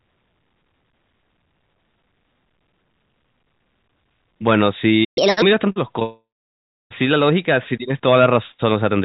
Bueno, si no, no miras tanto los cómics, sí la lógica, sí tienes toda la razón. O sea, tendrías